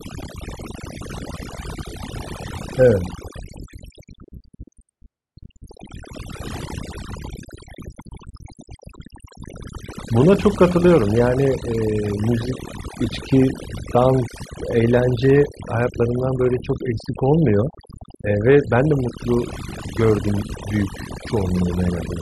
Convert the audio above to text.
Evet. Buna çok katılıyorum. Yani e, müzik, içki, dans, eğlence hayatlarından böyle çok eksik olmuyor. E, ve ben de mutlu gördüm büyük çoğunluğunu en azından